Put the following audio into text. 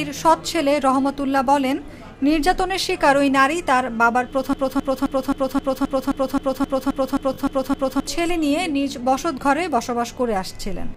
সৎ ছেলে রহমতুল্লাহ বলেন নির্যাতনের শিকার ওই নারী তার বাবার প্রথম ছেলে নিয়ে নিজ বসত ঘরে বসবাস করে আসছিলেন